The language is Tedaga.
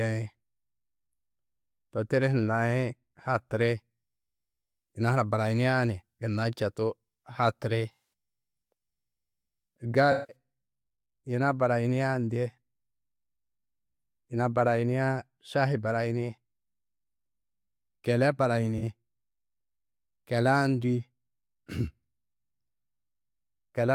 yeĩ to tiri hunu naĩ hatiri. Yina huna barayiniã ni gunna četu hatiri. Gali yina barayiniã ndê: Yina barayiniã šahi barayini, kele barayini. Kele-ã ndî, kelea